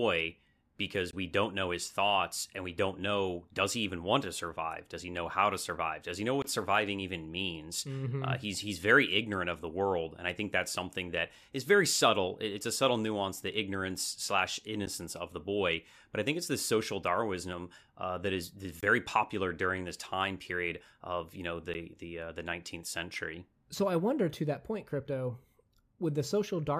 boy because we don't know his thoughts and we don't know does he even want to survive does he know how to survive does he know what surviving even means mm-hmm. uh, he's he's very ignorant of the world and i think that's something that is very subtle it's a subtle nuance the ignorance slash innocence of the boy but i think it's the social darwinism uh, that is very popular during this time period of you know the the uh, the 19th century so i wonder to that point crypto with the social